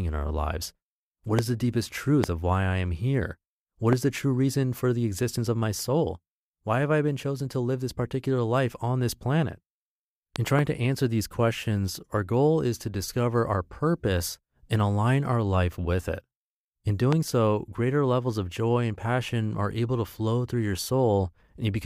in our lives. What is the deepest truth of why I am here? What is the true reason for the existence of my soul? Why have I been chosen to live this particular life on this planet? In trying to answer these questions, our goal is to discover our purpose and align our life with it. In doing so, greater levels of joy and passion are able to flow through your soul, and you become